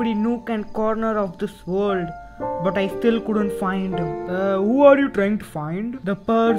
nook and corner of this world, but I still couldn't find him. Uh, who are you trying to find? The person